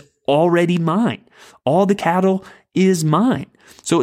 already mine? All the cattle is mine. So